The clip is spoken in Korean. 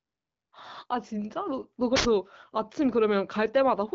아, 진짜? 너, 너 그래서 아침 그러면 갈 때마다, 호텔